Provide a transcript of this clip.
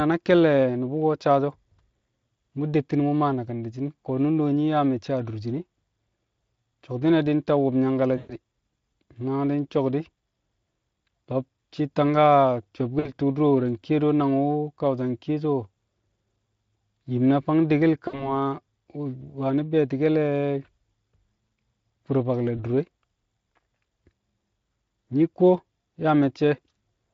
na kẹllẹ nu̱bu̱ jo caje e̱ mu dettin mu ma nakim dishin ko nundo nyi ya mecce a duro jin e̱, coktine nta wub nyan galel di na ding cok di lob ci langa cobgel tṵṵ dṵro were nke do nang wu kawa nke co, yim na fang degel kanwaa wani betigelle furo fakle dure̱. Nyi ko ya mecce